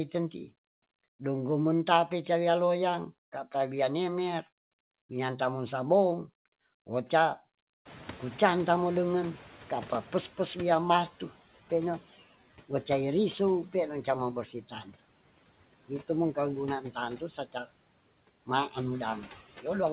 koutenti donggomuntape cawea loyang kakawianemer wiantamunsabong woca wocaamundengen kapa pespes wiamatu pene wecaerisu pe' neca we bersih tantu ni tumenkegunaan tantu saca ma amudango ya ulang